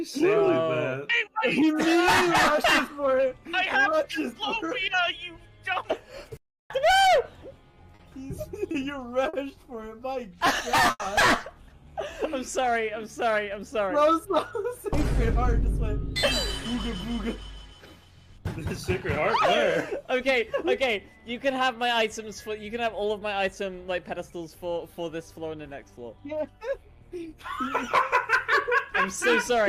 say like that? He really rushes for it. I have dyslopia, you dumb. No! you rushed for it. My God. I'm sorry. I'm sorry. I'm sorry. Bro, so sacred heart just went booga booga. the sacred heart. okay, okay. You can have my items for. You can have all of my item like pedestals for for this floor and the next floor. Yeah. I'm so sorry.